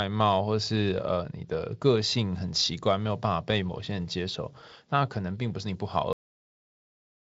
貌，或是呃你的个性很奇怪，没有办法被某些人接受，那可能并不是你不好，而